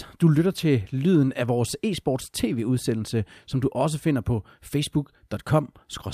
Du lytter til lyden af vores e-sports tv-udsendelse, som du også finder på facebook.com